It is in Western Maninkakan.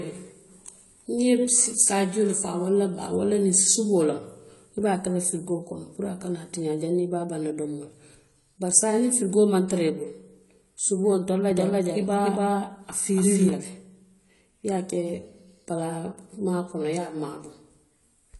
bulu, niŋ i ye saajio faa walla baa walla ninsi suboo loŋ, i be a kela firikoo kono puru a kana ti janniŋ i be baŋ na domoo la, bari saayiŋ niŋ firikoo maŋ tara i bulu, suboo ntelu la jaŋ, i be a fiiriiri la le, a ye a ke palamaa kono, i ye maaboo.